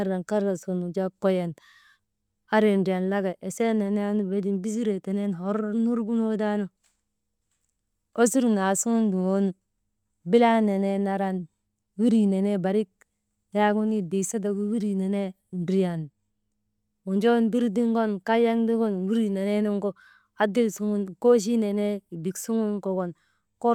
andriyan kara sun wujaa koyen andri driyan laka esee neneenu beedum biziree hor norbunoo taa nu osurun aasuŋun duŋoonu bilaa nenee naran, wirii nenee barik yak biisategu, biisategu wirii nenee ndriyan, wojoo mbir ti ŋon, kayaŋ ti ŋon wiruu neneenugu adil suŋun koochii nee bik suŋun kokon